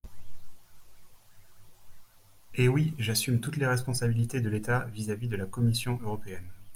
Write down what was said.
Eh oui ! J’assume toutes les responsabilités de l’État vis-à-vis de la Commission européenne.